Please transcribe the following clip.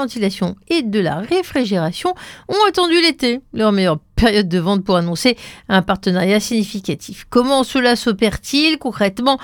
ventilation et de la réfrigération, ont attendu l'été. Leur meilleur période de vente pour annoncer un partenariat significatif. Comment cela s'opère-t-il concrètement